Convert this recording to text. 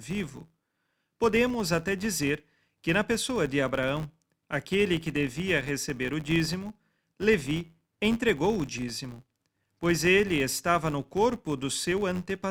vivo. Podemos até dizer que, na pessoa de Abraão, aquele que devia receber o dízimo, Levi entregou o dízimo, pois ele estava no corpo do seu antepassado